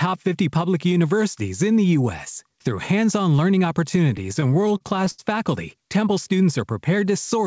top 50 public universities in the U.S. Through hands on learning opportunities and world class faculty, Temple students are prepared to soar